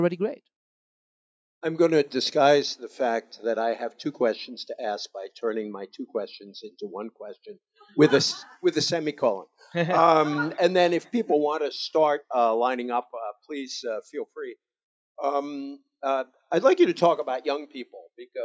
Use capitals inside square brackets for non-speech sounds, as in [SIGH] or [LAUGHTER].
already great. I'm going to disguise the fact that I have two questions to ask by turning my two questions into one question with a, with a semicolon. [LAUGHS] um, and then if people want to start uh, lining up, uh, please uh, feel free. Um, uh, I'd like you to talk about young people